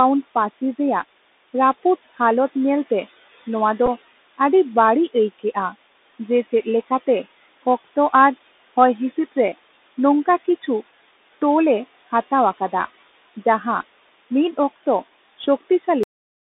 ᱯᱟᱪᱤᱨ ᱨᱮᱭᱟᱜ ᱨᱟᱹᱯᱩᱫ ᱦᱟᱞᱚᱛ ᱧᱮᱞᱛᱮ, ᱱᱚᱶᱟ ᱫᱚ ᱟᱹᱰᱤ ᱵᱟᱹᱲᱤᱡ ᱟᱹᱭᱠᱟᱹᱜᱼᱟ ᱡᱮ ᱪᱮᱫ ᱞᱮᱠᱟᱛᱮ ᱚᱠᱛᱚ ᱟᱨ ᱦᱚᱭᱦᱤᱸᱥᱤᱫᱽ ᱨᱮ ᱱᱚᱝᱠᱟ ᱠᱤᱪᱷᱩ ᱴᱳᱞ ᱮ ᱦᱟᱛᱟᱣ ᱟᱠᱟᱫᱟ ᱡᱟᱦᱟᱸ ᱢᱤᱫ ᱚᱠᱛᱚ ᱥᱚᱠᱛᱤᱥᱟᱞᱤ ᱠᱟᱱᱟ